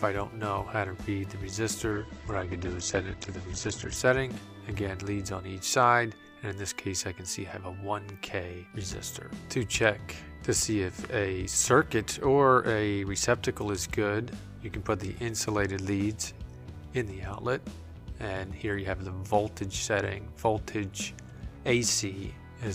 I don't know how to read the resistor, what I can do is set it to the resistor setting. Again, leads on each side, and in this case I can see I have a 1K resistor. To check to see if a circuit or a receptacle is good, you can put the insulated leads in the outlet, and here you have the voltage setting, voltage AC is